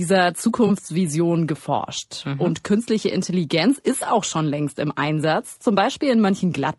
dieser Zukunftsvision geforscht. Mhm. Und künstliche Intelligenz ist auch schon längst im Einsatz, zum Beispiel in Mönchengladbach